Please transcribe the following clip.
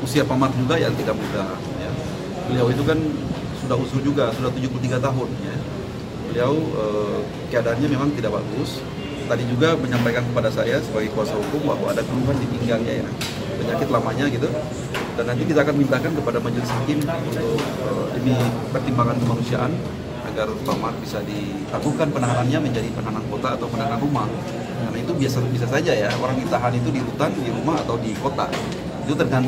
usia Pak Mat juga yang tidak muda. Ya. Beliau itu kan sudah usul juga, sudah 73 tahun ya. Beliau uh, keadaannya memang tidak bagus, tadi juga menyampaikan kepada saya sebagai kuasa hukum bahwa ada keluhan di pinggangnya ya penyakit lamanya gitu dan nanti kita akan mintakan kepada majelis hakim untuk uh, demi pertimbangan kemanusiaan agar Pak Mar bisa ditangguhkan penahanannya menjadi penahanan kota atau penahanan rumah karena itu biasa bisa saja ya orang ditahan itu di hutan di rumah atau di kota itu tergantung